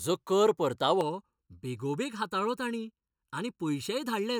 म्हजो कर परतावो बेगोबेग हाताळ्ळो ताणीं आनी पयशेय धाडले